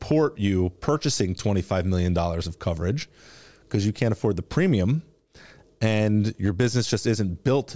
support you purchasing $25 million of coverage because you can't afford the premium and your business just isn't built